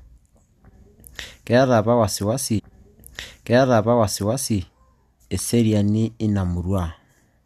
Keeta apa wasiwasi eseriani ina murua